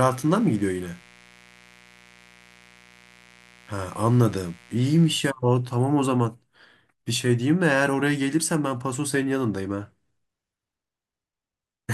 altından mı gidiyor yine? Ha anladım. İyiymiş ya. O, tamam o zaman. Bir şey diyeyim mi? Eğer oraya gelirsen ben paso senin yanındayım ha.